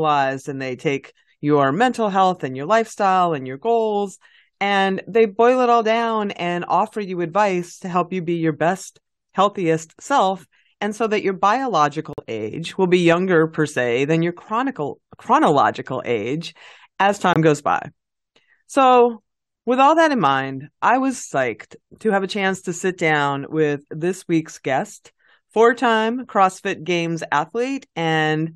analyzed, and they take your mental health and your lifestyle and your goals, and they boil it all down and offer you advice to help you be your best, healthiest self and so that your biological age will be younger per se than your chronicle, chronological age as time goes by. So, with all that in mind, I was psyched to have a chance to sit down with this week's guest, four time CrossFit Games athlete and